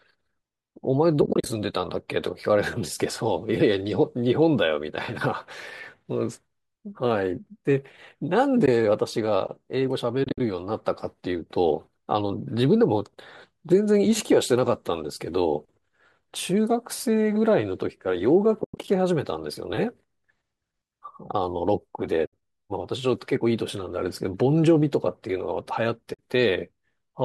お前どこに住んでたんだっけとか聞かれるんですけど、いやいや、日本、日本だよ、みたいな。うんはい。で、なんで私が英語喋れるようになったかっていうと、あの、自分でも全然意識はしてなかったんですけど、中学生ぐらいの時から洋楽を聴き始めたんですよね。あの、ロックで。まあ私ちょっと結構いい年なんであれですけど、ボンジョビとかっていうのが流行ってて、